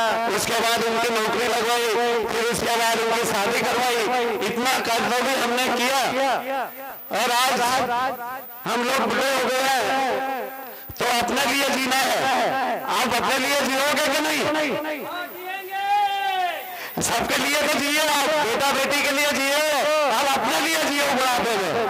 उसके बाद उनकी नौकरी लगवाई फिर उसके बाद उनकी शादी करवाई इतना कर्तव्य भी हमने किया और आज हम लोग बुढ़े हो गए हैं तो अपने लिए जीना है आप अपने लिए जियोगे कि नहीं सबके लिए तो जिए आप बेटा बेटी के लिए जिए आप अपने लिए जिए बुढ़ापे